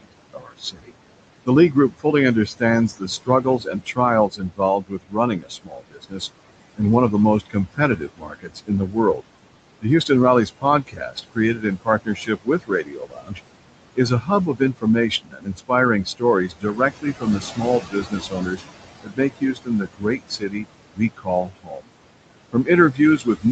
of our city. The Lee Group fully understands the struggles and trials involved with running a small business in one of the most competitive markets in the world. The Houston Rallies podcast, created in partnership with Radio Lounge, is a hub of information and inspiring stories directly from the small business owners that make Houston the great city we call home. From interviews with movers